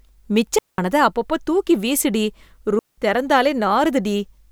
மிச்சம் ஆனத அப்பப்போ தூக்கி வீசு டீ , தெறந்தாலே நாறுது டீ.